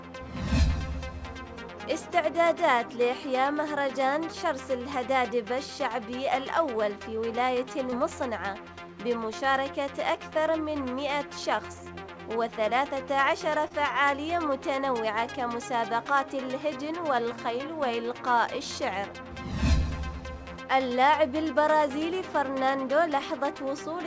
استعدادات لإحياء مهرجان شرس الهدادبة الشعبي الأول في ولاية مصنعة بمشاركة أكثر من 100 شخص وثلاثة عشر فعالية متنوعة كمسابقات الهجن والخيل وإلقاء الشعر اللاعب البرازيلي فرناندو لحظة وصوله